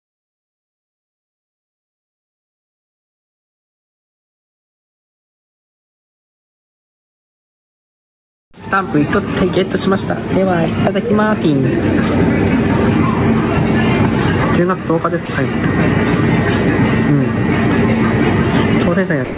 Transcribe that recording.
スタンプ一つゲットしましたではいただきマーティン10月10日ですはいうん当選者には通